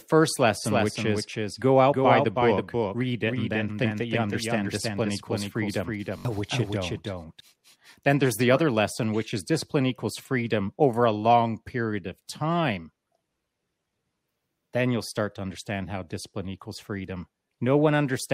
first lesson, which is go out by the book, read it, and then think that you understand discipline equals freedom, uh, which you don't. Then there's the other lesson, which is discipline equals freedom over a long period of time. Then you'll start to understand how discipline equals freedom. No one understands